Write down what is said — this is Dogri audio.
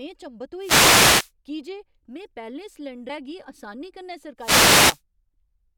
में चंभत होई गेआ की जे में पैह्‌लें सलैंडरै गी असानी कन्नै सरकाई लैंदा हा।